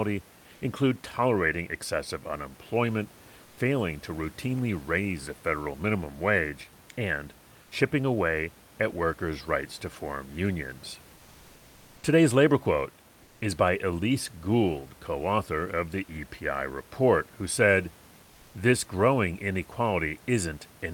include tolerating excessive unemployment, failing to routinely raise the federal minimum wage, and chipping away at workers' rights to form unions. Today's labor quote is by Elise Gould, co author of the EPI report, who said, This growing inequality isn't